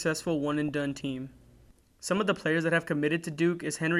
successful one and done team. Some of the players that have committed to Duke is Henry